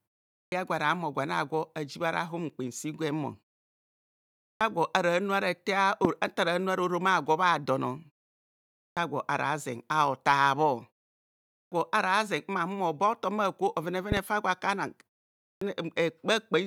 ja ra humor gwan agwo ajibho ara hum kpansi gwemmo, nta gwo ara nu ara etah orom ntagwo ara nu ara orom agwo bha dom nta gwo ara nu ara orom agwo bho don nta gwo ara ze a'otabhor, nta gwo ara ze a'humor hobo a'hotom akwo bhovevene fa gwo akana bha kpaizuma